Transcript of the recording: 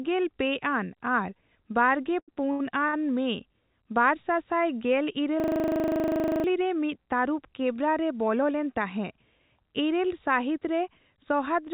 ᱵᱟᱨᱜᱮᱞ ᱯᱮ ᱟᱱ ᱟᱨ ᱵᱟᱨᱜᱮ ᱯᱩᱱ ᱟᱱ ᱢᱮ ᱵᱟᱨᱥᱟᱥᱟᱭ ᱜᱮᱞ ᱤᱨᱟᱹᱞ ᱨᱮ ᱢᱤᱫ ᱛᱟᱹᱨᱩᱵ ᱠᱮᱵᱽᱵᱨᱟ ᱨᱮ ᱵᱚᱞᱚ ᱞᱮᱱ ᱛᱟᱦᱮᱸ ᱘ ᱥᱟᱦᱚᱛ ᱨᱮ ᱥᱚᱦᱢᱟᱰᱨᱤ